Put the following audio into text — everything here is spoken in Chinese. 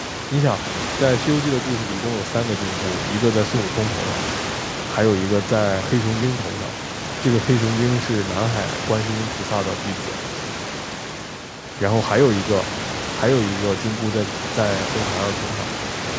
你想，在《西游记》的故事里，一共有三个金箍，一个在孙悟空头上，还有一个在黑熊精头上。这个黑熊精是南海观世音菩萨的弟子，然后还有一个，还有一个金箍在在红孩儿头上